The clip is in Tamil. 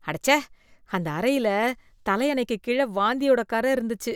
அடச்சே! அந்த அறையில் தலையணைக்கு கீழ வாந்தியோட கறை இருந்துச்சு.